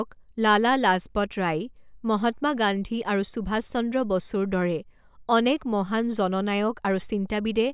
লালা লাজপৎ ৰায়, মহাত্মা গান্ধী আৰু সুভাষ চন্দ্ৰ বসুৰ দৰে অনেক মহান জননায়ক আৰু চিন্তাবিদে